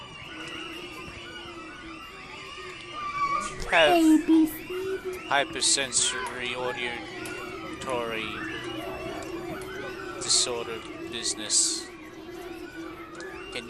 have hypersensory auditory disorder business. Can